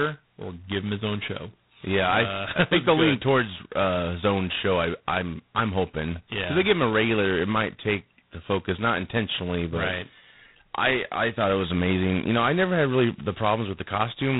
or give him his own show. Yeah, I, uh, I think they'll lean towards uh, zone show. I, I'm I'm hoping. Yeah, because they give him a regular, it might take the focus, not intentionally, but right. I I thought it was amazing. You know, I never had really the problems with the costume